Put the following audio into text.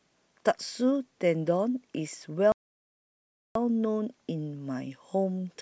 Katsu Tendon IS Well known in My Hometown